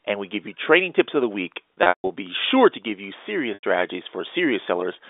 and we give you training tips of the week that will be sure to give you serious strategies for serious sellers